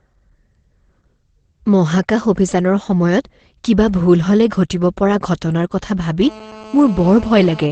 মহাকাশ অভিযানৰ সময়ত কিবা ভুল হ'লে ঘটিব পৰা ঘটনাৰ কথা ভাবি মোৰ বৰ ভয় লাগে।